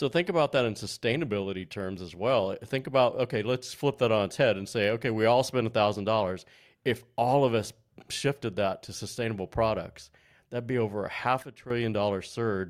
So think about that in sustainability terms as well. Think about okay, let's flip that on its head and say, okay, we all spend thousand dollars. If all of us shifted that to sustainable products, that'd be over a half a trillion dollar surge